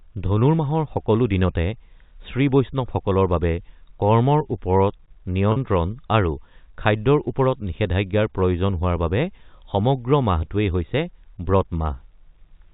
ধনুৰমাহৰ সকলো দিনতে শ্ৰীবৈষ্ণৱসকলৰ বাবে কৰ্মৰ ওপৰত নিয়ন্ত্ৰণ আৰু খাদ্যৰ ওপৰত নিষেধাজ্ঞাৰ প্ৰয়োজন হোৱাৰ বাবে সমগ্ৰ মাহটোৱেই হৈছে ব্ৰত মাহ।